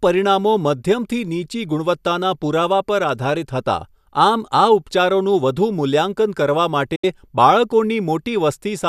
પરિણામો મધ્યમથી નીચી ગુણવત્તાના પુરાવા પર આધારિત હતા, આમ આ ઉપચારોનું વધુ મૂલ્યાંકન કરવા માટે બાળકોની મોટી વસ્તી